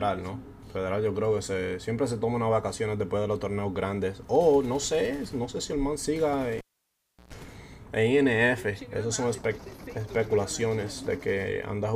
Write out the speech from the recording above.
¿no? Federal yo creo que se, siempre se toma unas vacaciones después de los torneos grandes. O oh, no sé, no sé si el man siga en INF. Esas son especulaciones de que anda